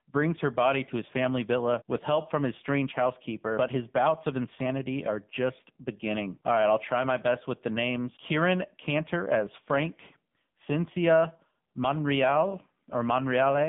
brings her body to his family villa with help from his strange housekeeper, but his bouts of insanity are just beginning. All right, I'll try my best with the names. Kieran Canter as Frank, Cynthia Monreal or Monreale,